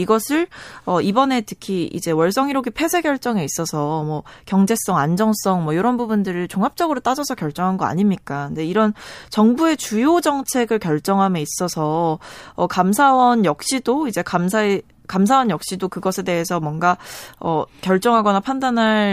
이것을 어 이번에 특히 이제 월성 1호기 폐쇄 결정에 있어서 뭐뭐 경제성, 안정성 뭐 이런 부분들을 종합적으로 따져서 결정한 거 아닙니까? 근데 이런 정부의 주요 정책을 결정함에 있어서 어 감사원 역시도 이제 감사의 감사원 역시도 그것에 대해서 뭔가 어 결정하거나 판단할